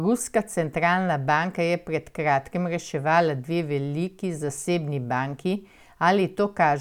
Ruska centralna banka je pred kratkim reševala dve veliki zasebni banki, ali to kaže